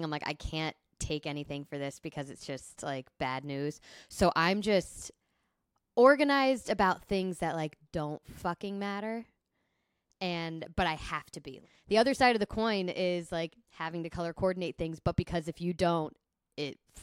I'm like, I can't take anything for this because it's just like bad news. So I'm just organized about things that like don't fucking matter. And but I have to be. The other side of the coin is like having to color coordinate things, but because if you don't, it